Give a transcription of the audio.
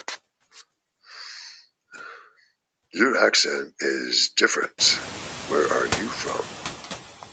Your accent is different, where are you from?